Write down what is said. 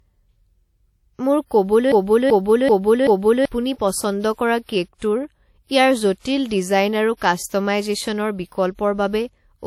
মোৰ ক'বলৈ আপুনি পচন্দ কৰা কে'কটোৰ ইয়াৰ জটিল ডিজাইন আৰু কাষ্ট'মাইজেশ্যনৰ বিকল্পৰ বাবে